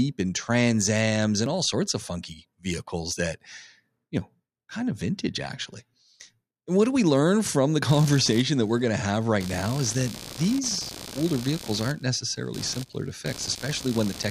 deep in Transams and all sorts of funky vehicles that, you know, kind of vintage actually. And what do we learn from the conversation that we're going to have right now is that these older vehicles aren't necessarily simpler to fix, especially when the